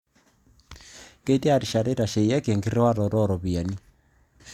Ketia rishata itasheyieki enkirriwaroto ooropiyiani?